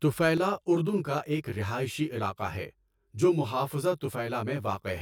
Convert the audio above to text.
Tafilah اردن کا ایک رہائشی علاقہ ہے جو محافظہ طفیلہ میں واقع